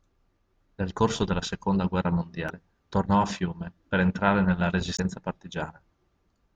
Nel corso della seconda guerra mondiale, tornò a Fiume per entrare nella resistenza partigiana.